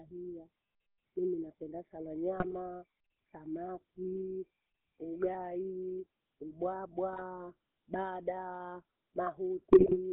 Mimi napenda nyama, samakii, ugayii, ubwabwaa, badaa, nahutii,